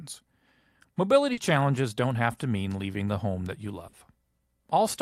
Mobility challenges don't have to mean leaving the home that you love. Allstar